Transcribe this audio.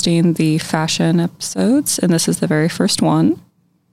hosting the fashion episodes, and this is the very first one.